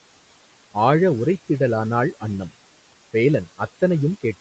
ஆழஉரைத் திடலானாள் அன்னம்! வேலன் அத்தனையும்